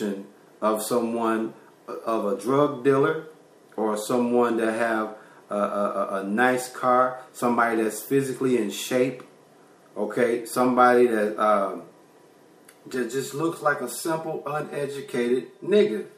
of someone of a drug dealer or someone that have a, a, a nice car, somebody that's physically in shape, okay, somebody that um, that just looks like a simple, uneducated nigga.